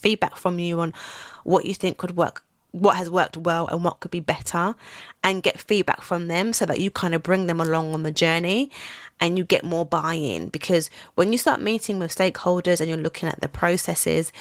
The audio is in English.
feedback from you on what you think could work, what has worked well, and what could be better, and get feedback from them so that you kind of bring them along on the journey and you get more buy in. Because when you start meeting with stakeholders and you're looking at the processes,